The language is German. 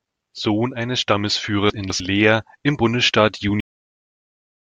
Sohn eines Stammesführers in Leer im Bundesstaat Unity